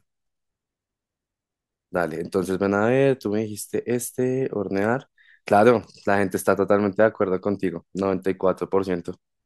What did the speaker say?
Dale, entonces ven a ver, tú me dijiste este, hornear. Claro, la gente está totalmente de acuerdo contigo, Noventa y cuatro por ciento.